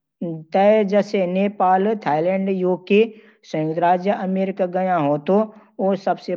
तैं जइसे Nepal, Thailand, UK, और संयु्क्त राज्य अमेरिका गयां हो तो, वोह सब्ब